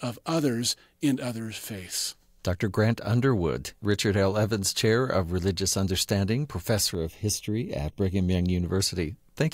of others in others' faiths. Dr. Grant Underwood, Richard L. Evans Chair of Religious Understanding, Professor of History at Brigham Young University. Thank